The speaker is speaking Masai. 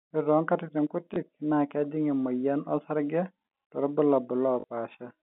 kore too nkatin kutik naa kejing emoyian o sarge torbulabul oopaasha